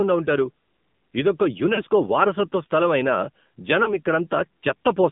ఉంటారు? ఇదొక యునెస్కో వారసత్వ స్థలం అయినా జనం ఇక్కడంతా చెత్త